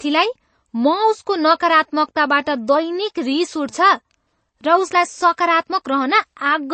म उसको नकारात्मकताबाट दैनिक रिस उठ्छ र उसलाई सकारात्मक रहन आग्रह